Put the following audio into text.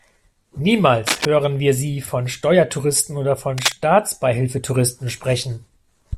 Niemals hören wir sie von "Steuertouristen" oder von "Staatsbeihilfetouristen" sprechen.